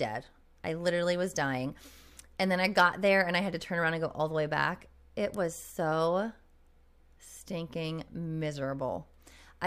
dead. I literally was dying. And then I got there and I had to turn around and go all the way back. It was so stinking miserable. I